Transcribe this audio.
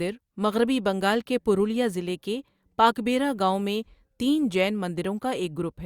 مغربی بنگال کے پرولیا ضلع کے پاکبیرا گاؤں میں تین جین مندروں کا ایک گروپ